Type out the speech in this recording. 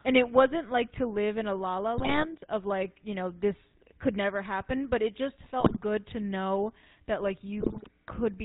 And it wasn't like to live in a la la land of like you know this could never happen, but it just felt good to know that like you could be